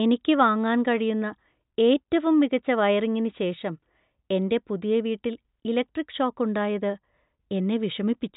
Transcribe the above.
എനിക്ക് വാങ്ങാൻ കഴിയുന്ന ഏറ്റവും മികച്ച വയറിംഗിന് ശേഷം എന്‍റെ പുതിയ വീട്ടിൽ ഇലക്ട്രിക് ഷോക്ക് ഉണ്ടായത് എന്നെ വിഷമിപ്പിച്ചു.